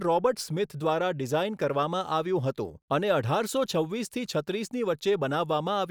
Robert Smith દ્વારા design કરવામાં આવ્યું હતું અને અઢારસો છવ્વીસ થી છત્રીસની વચ્ચે બનાવવામાં